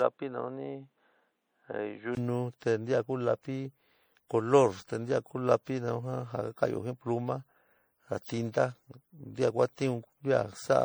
lapi no nani yunu te ntilio kuu lapi color te ntilia kuu lapi jo kaayo ji pluma ja tinta ntilia kuaution, ntilia soa